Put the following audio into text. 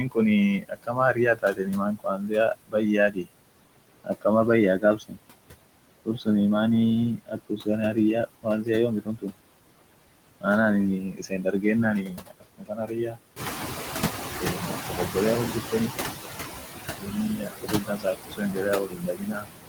ada ishia kabd ada ishian toko mambo taba tokit jiira osteval yeden ganii. elfu toko dib sagali ilama shani dufee aban dufen ninen tor pojun kland yeden dumii mambo nadenineni won kawaidat hata nam tok inama birrinean naden birinean wolini hijirti ama naden tok diira biriinean wolin hiijirt mambo sherekeatianen wolduf ishia kabd guya suneni ades shan taree kudeni tolbaa guyakan sherekeanie sheree